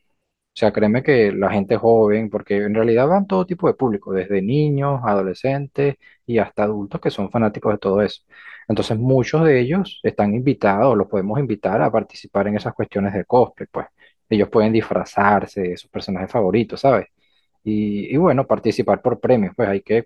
sea, créeme que la gente joven, porque en realidad van todo tipo de público, desde niños, adolescentes y hasta adultos que son fanáticos de todo eso. Entonces, muchos de ellos están invitados, los podemos invitar a participar en esas cuestiones de cosplay, pues. Ellos pueden disfrazarse de sus personajes favoritos, ¿sabes? Y, y bueno, participar por premios, pues hay que